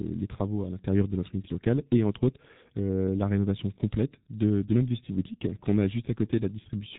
euh, les travaux à l'intérieur de notre unité locale et entre autres la rénovation complète de, de notre vestiboutique qu'on a juste à côté de la distribution